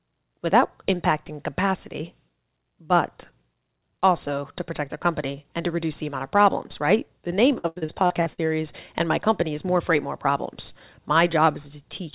without impacting capacity, but also to protect their company and to reduce the amount of problems, right? The name of this podcast series and my company is More Freight, More Problems. My job is to teach